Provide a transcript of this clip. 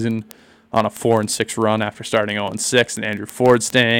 on a four and six run after starting 0 and six, and Andrew Ford staying,